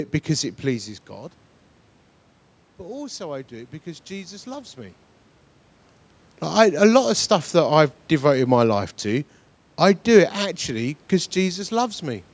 it because it pleases God, but also I do it because Jesus loves me. I, a lot of stuff that I've devoted my life to, I do it actually because Jesus loves me.